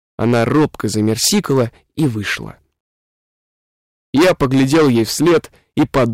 Она робко замерсикала и вышла. Я поглядел ей вслед и